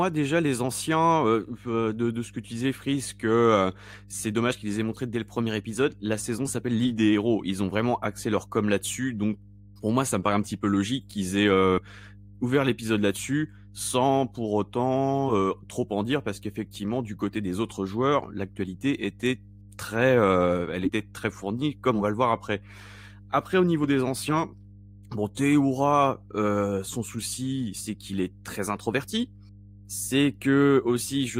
moi, déjà, les anciens, euh, de, ce que tu disais, Frisk que c'est dommage qu'ils aient montré dès le premier épisode, la saison s'appelle L'île des héros. Ils ont vraiment axé leur com là-dessus. Donc, pour moi, ça me paraît un petit peu logique qu'ils aient ouvert l'épisode là-dessus sans pour autant trop en dire, parce qu'effectivement, du côté des autres joueurs, l'actualité était très, elle était très fournie, comme on va le voir après. Après, au niveau des anciens, bon, Théoura, son souci, c'est qu'il est très introverti. C'est que aussi, je